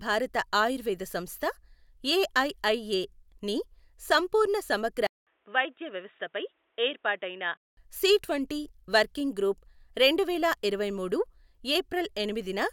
భారత ఆయుర్వేద సంస్థ ఎఐఐఏ ని సంపూర్ణ సమగ్ర వైద్య వ్యవస్థపై ఏర్పాటైన సి ట్వంటీ వర్కింగ్ గ్రూప్ రెండువేల ఇరవైమూడు ఏప్రిల్ ఎనిమిదిన